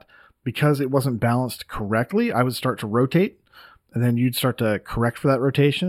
because it wasn't balanced correctly, I would start to rotate, and then you'd start to correct for that rotation,